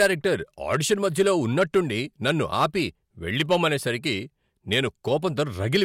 director audition మధ్యలో ఉన్నట్టుండి నన్ను ఆపి, వెళ్ళిపోమ్మనేసరికి నేను కోపంతో